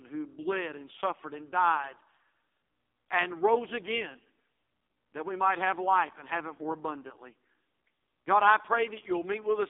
who bled and suffered and died and rose again that we might have life and have it more abundantly. God, I pray that you'll meet with us